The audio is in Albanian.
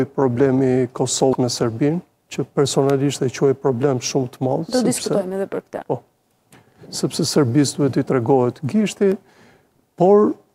problemi Kosovës me Serbinë, që personalisht e qojë problem shumë të malë. Do diskutojme edhe për këta. Po, sepse Serbisë duhet i tregojët gjishti, por